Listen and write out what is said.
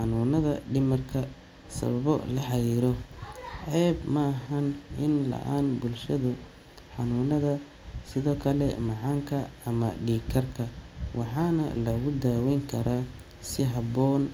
xanuunada dhimirka sababo la xiriira ceeb ama faham la’aan bulsho. Laakiin waa muhiim in la fahmo in xanuunada dhimirka ay la mid yihiin cudurrada kale sida macaanka ama dhiig karka, waxaana lagu daawayn karaa si habboon